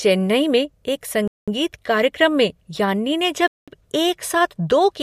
चेन्नई में एक संगीत कार्यक्रम में यान्नी ने जब एक साथ दो